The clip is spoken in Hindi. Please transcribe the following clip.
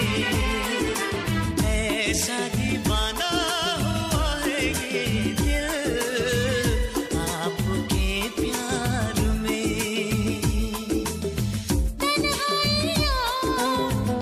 ऐसा दीवाना